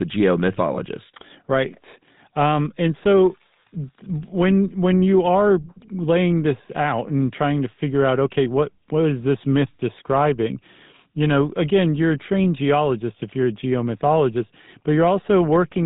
a geomythologist right um, and so when when you are laying this out and trying to figure out okay what what is this myth describing you know again you're a trained geologist if you're a geomythologist but you're also working